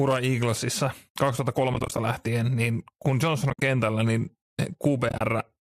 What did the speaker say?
ura Eaglesissa 2013 lähtien, niin kun Johnson on kentällä, niin QBR